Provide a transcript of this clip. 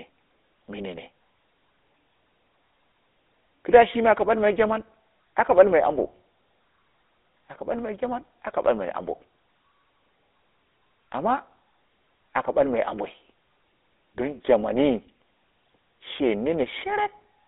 me nene kida shini aka balmai jaman aka balmai ambou, aka balmai jamani aka ɓalmai abou, amma aka ɓalmai amboi, don jamanyi she nene sherek,